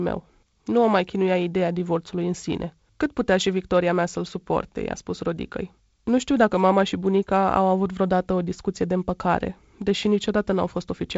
meu. Nu o mai chinuia ideea divorțului în sine. Cât putea și Victoria mea să-l suporte, i-a spus Rodicăi. Nu știu dacă mama și bunica au avut vreodată o discuție de împăcare, deși niciodată n-au fost oficial